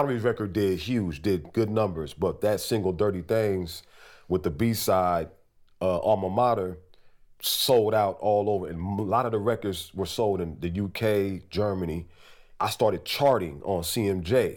Honoree's record did huge, did good numbers, but that single Dirty Things with the B side, uh, Alma Mater, sold out all over. And a lot of the records were sold in the UK, Germany. I started charting on CMJ.